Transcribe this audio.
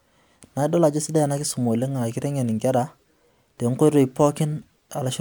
nai idol ajo kesidai enakisuma oleng amu kitengen nkera tonkoitoi pooki ashu